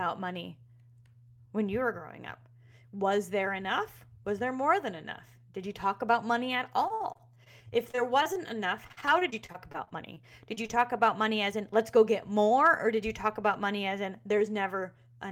about money when you were growing up? Was there enough? Was there more than enough? Did you talk about money at all? If there wasn't enough, how did you talk about money? Did you talk about money as in, let's go get more? Or did you talk about money as in, there's never